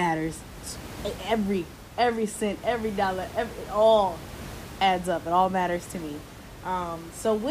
matters. Every every cent, every dollar, every it all adds up. It all matters to me. Um, so